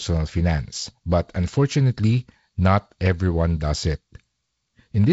personal finance, but unfortunately, not everyone does it. In